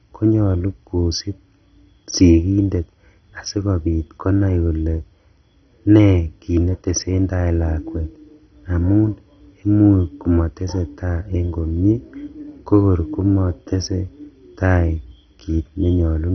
konyolu kosib sikindet asikobit konai kole nekit neteseindaa lakwet amun imuch komotesetaa en komie kokor komotesetaa kit nenyolunot